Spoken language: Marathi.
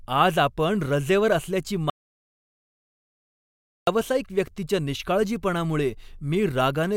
आज आपण रजेवर असल्याची माहिती व्यावसायिक व्यक्तीच्या निष्काळजीपणामुळे मी रागाने